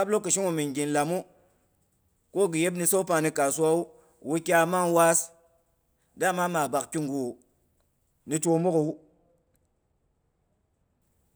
kab locashi gwa min gin lamu, ko gi yep mi saupang ni kasuwawu, wukyai nang na saas da mang ma bak kigu ni tomok gha wu.